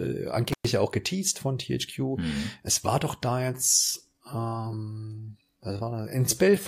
äh, angeblich ja auch geteased von THQ. Mhm. Es war doch da jetzt, ähm, was war das? In Spellforce